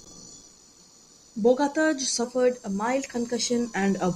Bogataj suffered a mild concussion and a